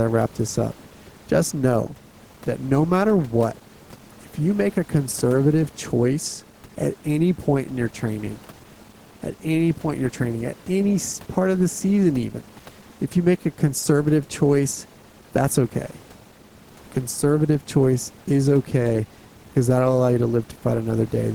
I wrap this up, just know that no matter what, if you make a conservative choice at any point in your training, at any point in your training, at any part of the season, even, if you make a conservative choice, that's okay. A conservative choice is okay because that'll allow you to live to fight another day.